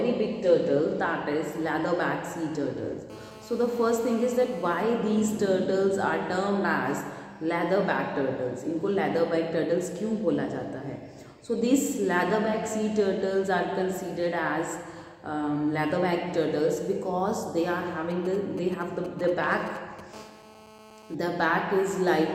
very big turtle that is leatherback sea turtles. So the first thing is that why these turtles are termed as leatherback turtles. इनको leatherback turtles kyun bola jata hai So these leatherback sea turtles are considered as um, leatherback turtles because they are having the they have the the back the back is like